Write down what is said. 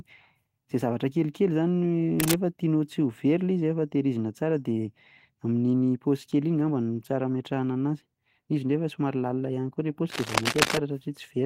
izay zavatra kelikely izany nefa tianao tsy ho very ilay izy an fa tehirizina tsara dia amin'iny paosy kely iny angamba no tsara ametrahana an'azy, ilay izy anefa somary lalina ihany koa ilay paosy dia vaomaika tsara satria tsy very